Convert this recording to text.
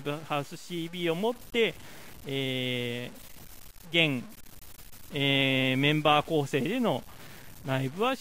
ブハウス CB を持って、えー、現えー、メンバー構成でのライブは